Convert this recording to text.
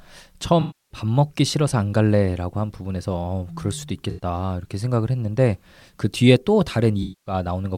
처음에 밥 먹기 싫어서 안 갈래라고 한 부분에서 어, 그럴 수도 있겠다 이렇게 생각을 했는데 그 뒤에 또 다른 이유가 나오는 거